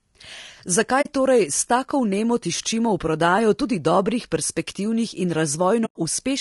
Zakaj torej s tako vnemo tiščimo v prodajo tudi dobrih, perspektivnih in razvojno uspešnih